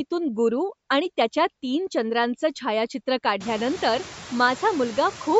गुरू आणि त्याच्या तीन चंद्रांचं छायाचित्र काढल्यानंतर माझा मुलगा खूप